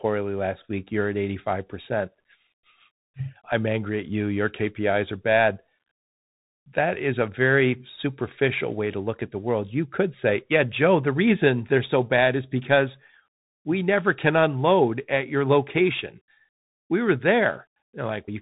poorly last week. You're at 85%. I'm angry at you. Your KPIs are bad. That is a very superficial way to look at the world. You could say, yeah, Joe, the reason they're so bad is because we never can unload at your location. We were there. They're like, you